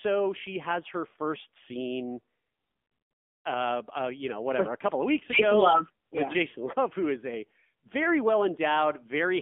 so she has her first scene uh, uh you know whatever a couple of weeks ago Jason Luv. with jason Luv who is a very well endowed very